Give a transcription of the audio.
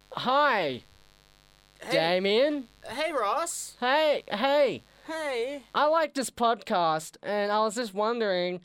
Hi. Hey. Damien? Hey, Ross. Hey, hey. Hey. I like this podcast, and I was just wondering